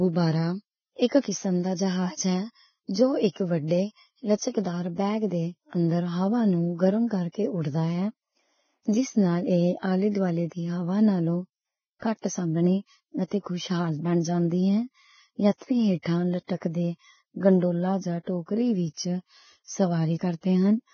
غبارہ اک قسم دا جہاز ہے۔ جو اک وڈے ایلاسٹک بیگ دے اندر ہوا نوں گرم کرکے اڈدا ہے۔ جس نال ایہ آلے دوآلے دی ہوا نالوں کٹ سنگنی بن جاندی ہے۔ یاتری ہیٹھاں لٹکدی ٹوکری جا کیپسول وچ سواری کردے ہن۔